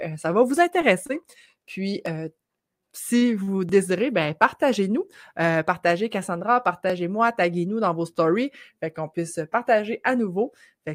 ça va vous intéresser. Puis, si vous désirez, ben partagez-nous. partagez Cassandra, partagez-moi, taguez-nous dans vos stories, fait qu'on puisse partager à nouveau. Fait